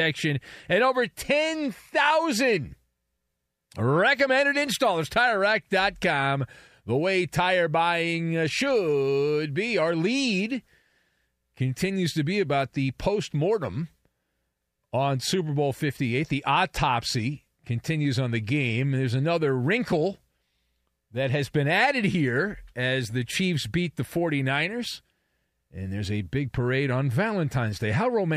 protection, and over 10,000 Recommended installers, TireRack.com. The way tire buying uh, should be. Our lead continues to be about the post-mortem on Super Bowl 58. The autopsy continues on the game. There's another wrinkle that has been added here as the Chiefs beat the 49ers. And there's a big parade on Valentine's Day. How